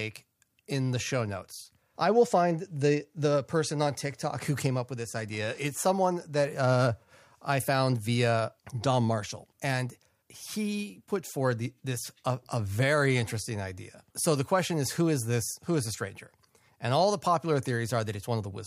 take in the show notes. I will find the the person on TikTok who came up with this idea. It's someone that uh, I found via Dom Marshall, and he put forward the, this a, a very interesting idea. So the question is, who is this? Who is the stranger? And all the popular theories are that it's one of the